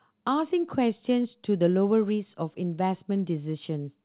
asking questions to the lower risk of investment decisions